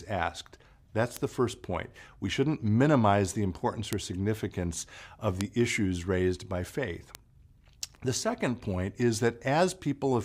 asked that's the first point. We shouldn't minimize the importance or significance of the issues raised by faith. The second point is that as people of